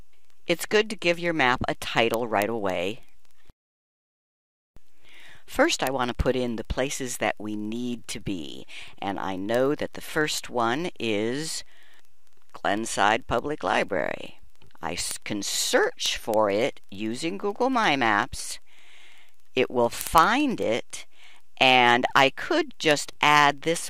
It's good to give your map a title right away. First, I want to put in the places that we need to be, and I know that the first one is Glenside Public Library. I can search for it using Google My Maps. It will find it and I could just add this